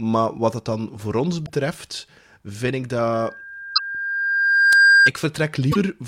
maar wat het dan voor ons betreft, vind ik dat. Ik vertrek liever